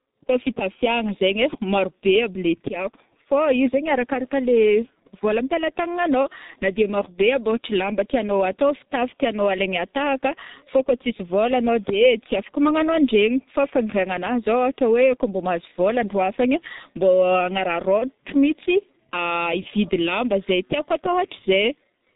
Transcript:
Koa fitafiagna zegny ai, marobe aby le tiako, fô io zegny ai arakarkale vôla ampelatagnanô, na de maro be aby ôhatra lamba tianô atô fitafy tiagnô alaigny tahaka, fô koa tsisy volanô de tsy afaka magnano andregny fa fagniriagnana ana zô ôtra oe koa mbô mahazo vôla andro hafa agny ai mbô agnararô tro mihitsy hividy lamba le tiako atô hatrizai.